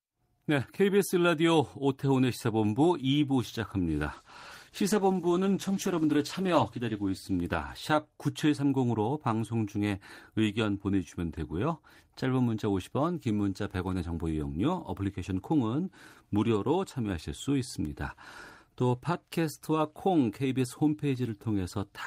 네, KBS 라디오 오태훈의 시사본부 2부 시작합니다. 시사본부는 청취 자 여러분들의 참여 기다리고 있습니다. 샵 9730으로 방송 중에 의견 보내주시면 되고요. 짧은 문자 50원, 긴 문자 100원의 정보 이용료, 어플리케이션 콩은 무료로 참여하실 수 있습니다. 또 팟캐스트와 콩 KBS 홈페이지를 통해서